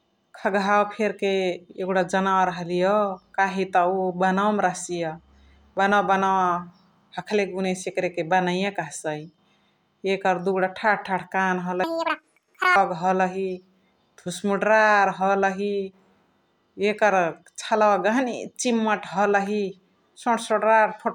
खगहा फेर्के यगुडा जनवोर हलिय काहितौ उव बनवा मा रहसिय । बनवा बनवा हखले गुनेसे बनैया कहसै एकर दुगुडा ठाड ठाड कान हलहि, यगुडा फर्ग हलहि, धुसमुसरार हलही एकर चलवा गहनी चिमट हलही सोड सोडरार